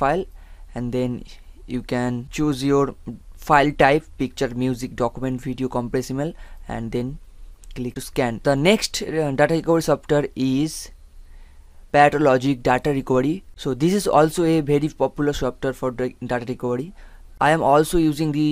file and then you can choose your file type picture music document video compressible email and then click to scan the next uh, data recovery software is ParetoLogic Data Recovery. So this is also a very popular software for data recovery. I am also using the